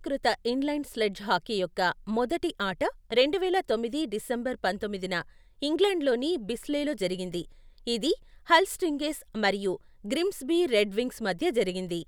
In line sledge hockey యొక్క మొదటి ఆట రెండువేల తొమ్మిది డిసెంబర్ పంతొమ్మిదిన ఇంగ్లండ్లోని బిస్లేలో జరిగింది, ఇది హల్ స్టింగ్రేస్ మరియు గ్రిమ్సబీ రెడ్ వింగ్స్ మధ్య జరిగింది.